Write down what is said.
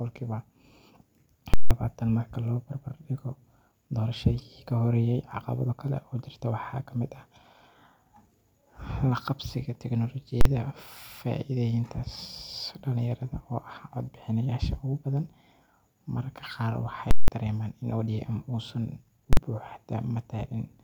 hormarin lahayd dimuqraadiyadda, iyo inay matasho codka dadka